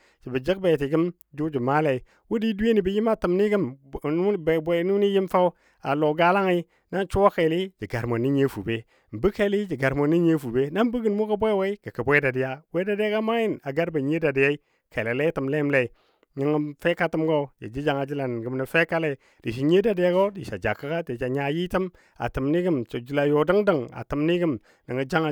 səbɔ jəg betigəm jʊ ja maalei. Wo di dweyeni bə yɨm a təmni gəm bebwe nʊnɨ yɨ a lɔ galanyi nan Suwa keli ja gar mʊn nə nyiyo fube nan bə kelli kar mun nə nyiyo fube nan bəgən mugə bwe wei gə gɔ bwe dadiya bwe dadiya maa nyi a garbɔ nyiyo dadiyai kelo letəm lemlei nəngɔ fekatəmgɔ ja jou janga jəl a nən gəm mə fɛkalei diso nyiyo dadiyago diso ja kəgga diso nya yɨtəm ni gəm sə jəla yɔ dəng dəng a təmni gəm. Nəngo janga